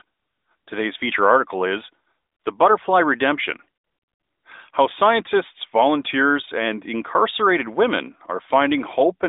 Today's feature article is The Butterfly Redemption How Scientists, Volunteers, and Incarcerated Women Are Finding Hope